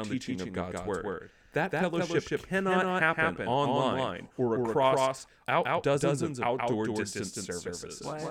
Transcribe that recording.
the teaching of God's word. That fellowship cannot happen online or across out dozens of outdoor distance services."